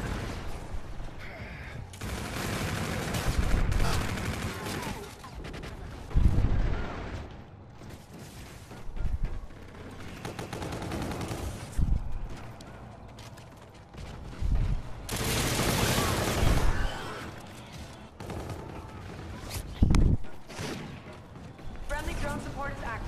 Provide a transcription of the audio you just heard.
Teleport is active.